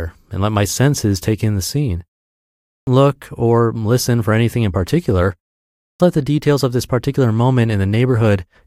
and let my senses take in the scene. look or listen for anything in particular, I let the details of this particular moment in the neighborhood